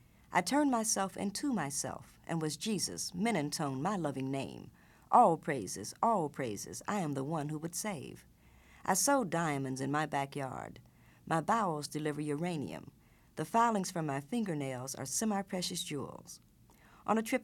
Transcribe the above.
I turned myself into myself, and was Jesus, men intoned my loving name. All praises, all praises, I am the one who would save. I sow diamonds in my backyard. My bowels deliver uranium. The filings from my fingernails are semi precious jewels. On a trip